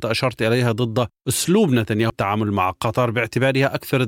أشرت إليها ضد أسلوب نتنياهو التعامل مع قطر باعتبارها أكثر